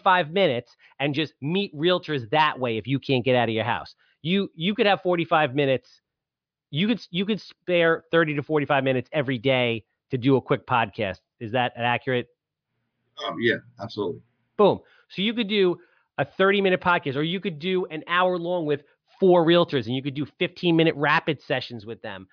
minutes and just meet realtors that way if you can't get out of your house. You you could have 45 minutes you could you could spare 30 to 45 minutes every day to do a quick podcast. Is that accurate? Um, yeah, absolutely. Boom. So you could do a 30 minute podcast, or you could do an hour long with four realtors and you could do 15 minute rapid sessions with them.